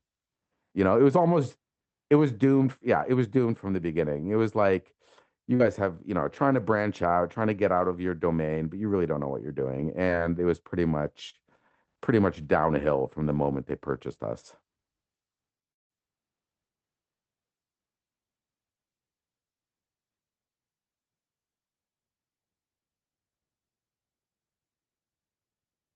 You know, it was almost it was doomed. Yeah, it was doomed from the beginning. It was like you guys have, you know, trying to branch out, trying to get out of your domain, but you really don't know what you're doing. And it was pretty much pretty much downhill from the moment they purchased us.